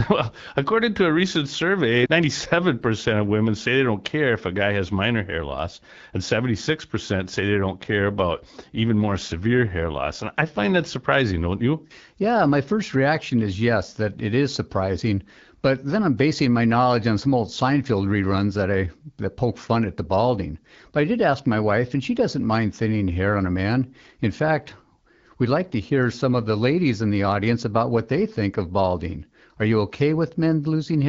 Well, according to a recent survey, 97% of women say they don't care if a guy has minor hair loss, and 76% say they don't care about even more severe hair loss. And I find that surprising, don't you? Yeah, my first reaction is yes, that it is surprising. But then I'm basing my knowledge on some old Seinfeld reruns that I that poke fun at the balding. But I did ask my wife, and she doesn't mind thinning hair on a man. In fact, we'd like to hear some of the ladies in the audience about what they think of balding. Are you okay with men losing